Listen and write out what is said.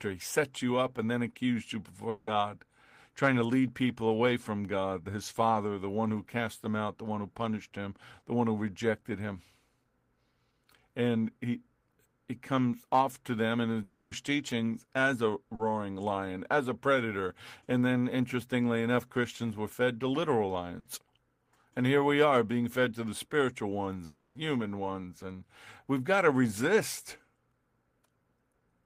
He set you up and then accused you before God, trying to lead people away from God, his father, the one who cast them out, the one who punished him, the one who rejected him. And he, it comes off to them in the teachings as a roaring lion, as a predator. And then, interestingly enough, Christians were fed to literal lions. And here we are being fed to the spiritual ones human ones. And we've got to resist.